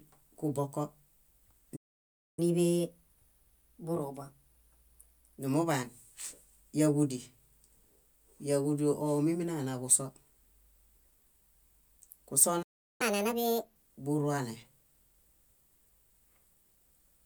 kuboko níḃe burũbo. Numuḃaan yáġudi, yáġudi ómiminanaġuso, kusonana náḃee burũale,